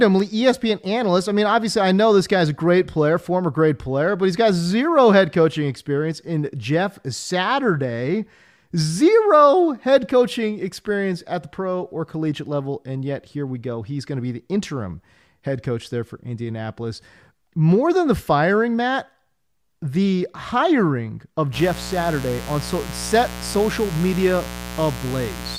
ESPN analyst. I mean, obviously, I know this guy's a great player, former great player, but he's got zero head coaching experience in Jeff Saturday. Zero head coaching experience at the pro or collegiate level. And yet, here we go. He's going to be the interim head coach there for Indianapolis. More than the firing, Matt, the hiring of Jeff Saturday on so set social media ablaze.